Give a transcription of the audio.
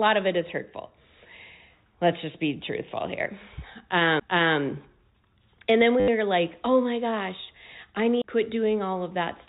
lot of it is hurtful. Let's just be truthful here. Um, and then we are like, oh my gosh, I need quit doing all of that